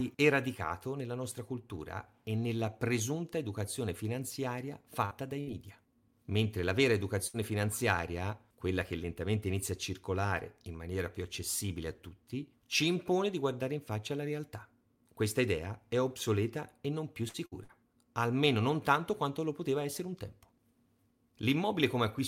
eradicato nella nostra cultura e nella presunta educazione finanziaria fatta dai media. Mentre la vera educazione finanziaria, quella che lentamente inizia a circolare in maniera più accessibile a tutti, ci impone di guardare in faccia la realtà. Questa idea è obsoleta e non più sicura almeno non tanto quanto lo poteva essere un tempo. L'immobile come acquisto